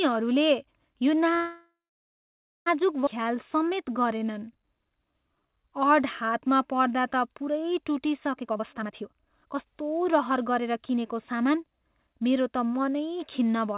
उनीहरूले यो नाजुक ख्याल समेत गरेनन्। अर्ड हातमा पर्दा त पुरै टुटिसकेको अवस्थामा थियो। कस्तो रहर गरेर किनेको सामान, मेरो त मनै खिन्न